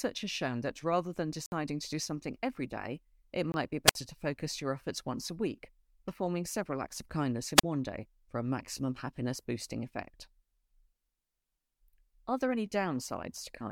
has shown that rather than deciding to do something every day, it might be better to focus your efforts once a week, performing several acts of kindness in one day for a maximum happiness boosting effect. Are there any downsides to